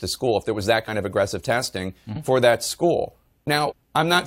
to school if there was that kind of aggressive testing mm-hmm. for that school. Now, I'm not